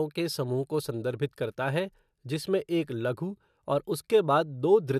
के समूह को संदर्भित करता है जिसमें एक लघु और उसके बाद दो